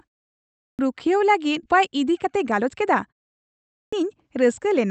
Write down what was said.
ᱨᱩᱠᱷᱤᱭᱟᱹᱣ ᱞᱟᱹᱜᱤᱫ ᱩᱯᱟᱹᱭ ᱤᱫᱤ ᱠᱟᱛᱮᱭ ᱜᱟᱞᱚᱪ ᱠᱮᱫᱟ ᱤᱧᱤᱧ ᱨᱟᱹᱥᱠᱟᱹ ᱞᱮᱱᱟ